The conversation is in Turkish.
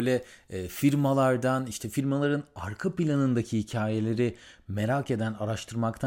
böyle e, firmalardan işte firmaların arka planındaki hikayeleri merak eden, araştırmaktan